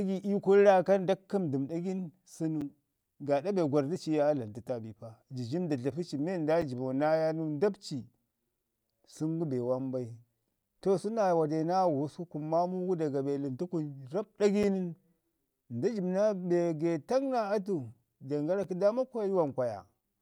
ii kunu ra kan kkəm dəm ɗagin sənu, gaaɗa da gwarrji ci ya aa dlən təta bi pa. Jijim da dlapi ci men nda jəbau naa yaamau nda pəci, san gu be wambai. To səna wa de naa wa gusuku kun maamu gu daga be ləntu ku rrap ɗagi nən, nda jəb naa be getak naa atu, dlemən kə daama yuwan kwaya,